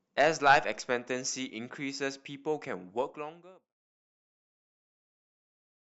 as life expectancy increases people can work longer but also must learn continuously